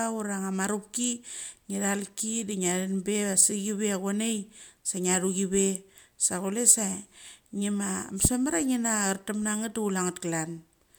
ura angama marupki, ngi chalki de ngia. Thet sa chi ve chia chonai, sa ngia thuchi ve sa kule sa ngi ma ngbes mamar chia ngi na tm ma ngat d akule ngat klan.